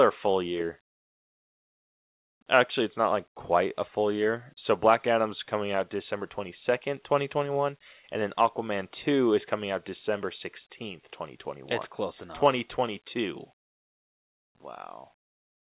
full year. Actually, it's not like quite a full year. So Black Adam's coming out December 22nd, 2021, and then Aquaman 2 is coming out December 16th, 2021. It's close enough. 2022. Wow.